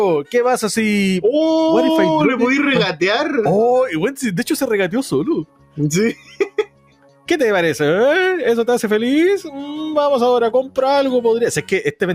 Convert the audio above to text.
veo. ¿Qué pasa si. ¡Oh! ¿Le podí regatear? Oh, de hecho se regateó solo. Sí. ¿Qué te parece? Eh? ¿Eso te hace feliz? Mm, vamos ahora, compra algo. Podría. es que este